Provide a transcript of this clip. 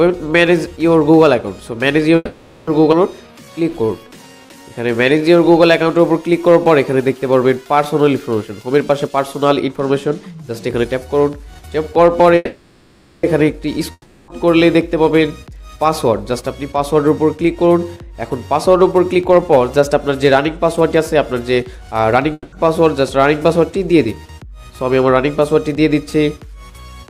পাবেন manage your Google account so manage your গুগলের click করুন এখানে ম্যানেজ ইউর গুগল অ্যাকাউন্টের উপর ক্লিক করার পর এখানে দেখতে পারবেন পার্সোনাল ইনফরমেশন হোমের পাশে পার্সোনাল ইনফরমেশন জাস্ট এখানে ট্যাপ করুন ট্যাপ করার পর এখানে একটি করলে দেখতে পাবেন পাসওয়ার্ড জাস্ট আপনি পাসওয়ার্ডের উপর ক্লিক করুন এখন পাসওয়ার্ডের উপর ক্লিক করার পর জাস্ট আপনার যে রানিং পাসওয়ার্ডটি আছে আপনার যে রানিং পাসওয়ার্ড জাস্ট রানিং পাসওয়ার্ডটি দিয়ে দিন সো আমি আমার রানিং পাসওয়ার্ডটি দিয়ে দিচ্ছি